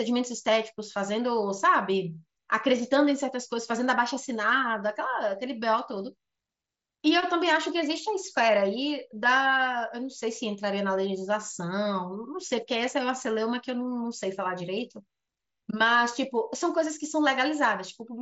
procedimentos estéticos, fazendo, sabe? Acreditando em certas coisas, fazendo abaixo-assinado, aquela, aquele BO todo. E eu também acho que existe a esfera aí da. Eu não sei se entraria na legislação, não sei, porque essa é uma celeuma que eu não, não sei falar direito. Mas, tipo, são coisas que são legalizadas. Tipo,